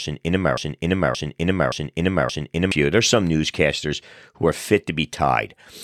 in America, few. There's some newscasters who are fit to be tied